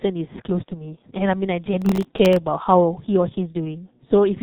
person is close to me and I mean I generally care about how he or she is doing so if